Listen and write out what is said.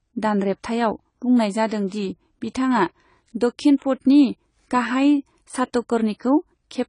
दानरेबथायाव बुंनाय जादों दि बिथाङा दक्षिणपथनि गाहाय शातकर्णीखौ